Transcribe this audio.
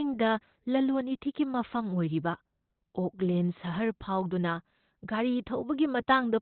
ꯑꯍꯤꯡꯗ ꯂꯂꯣꯟ ꯏꯇꯤꯛꯀꯤ ꯃꯐꯝ ꯑꯣꯏꯔꯤꯕ ꯑꯣꯛꯂꯦꯟ ꯁꯍꯔ ꯐꯥꯎꯗꯨꯅ ꯒꯥꯔꯤ ꯊꯧꯕꯒꯤ ꯃꯇꯥꯡꯗ